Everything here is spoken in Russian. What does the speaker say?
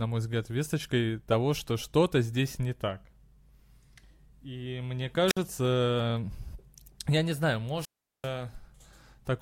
на мой взгляд, весточкой того, что что-то здесь не так. И мне кажется, я не знаю, может это такой